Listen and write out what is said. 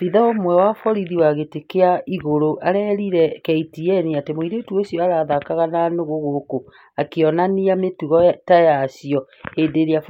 Abithaa ũmwe wa borithi wa gĩtĩ kĩa igũrũ arerĩre KTN atĩ mũirĩtu ũcio arathakaga na nũgũ gũkũ akĩonanĩa mĩtugo ta ya cio hĩndĩrĩa